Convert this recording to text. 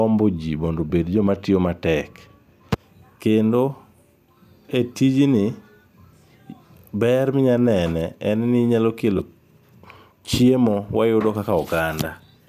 hombo ji mondo obed joma tiyo matek. Kendo e tijni ber ma inyalo nene en ni inyalo kelo chiemo wayudo kaka oganda